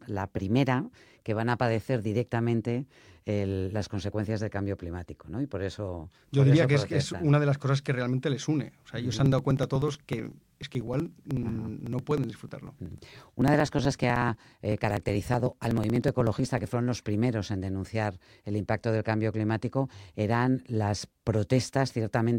la primera que van a padecer directamente las consecuencias del cambio climático, ¿no? Y por eso... Yo diría que es, una de las cosas que realmente les une. O sea, ellos se han dado cuenta todos que es que igual mm, no pueden disfrutarlo. Mm. Una de las cosas que ha eh, caracterizado al movimiento ecologista, que fueron los primeros en denunciar el impacto del cambio climático, eran las protestas ciertamente